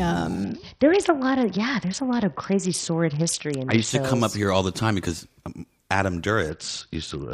um, there is a lot of yeah, there's a lot of crazy sordid history. In I used shows. to come up here all the time because um, Adam Duritz used to